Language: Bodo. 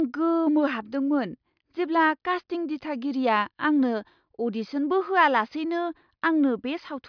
गोमोहाबदोंमोन जेब्ला कास्टिं दिथागिरिया आंनो अ'डिशनबो होआलासैनो आंनो बे सावथुनाव